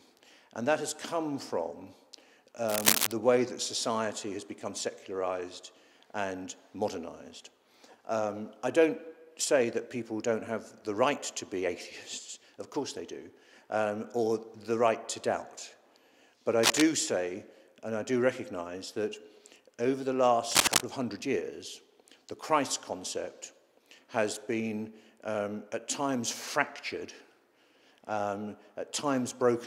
And that has come from um, the way that society has become secularized and modernized. Um, I don't say that people don't have the right to be atheists, of course they do, um, or the right to doubt. But I do say, and I do recognize, that over the last couple of hundred years, the Christ concept has been um, at times fractured, um, at times broken